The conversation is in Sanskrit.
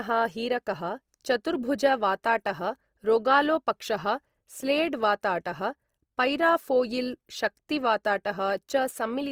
हीरकः, चतुर्भुज वाताटः, रोगालो पक्षः, स्लेड् वाताटः, पैराफ़ौयिल्, शक्ति वाताटः च सम्मिलिताः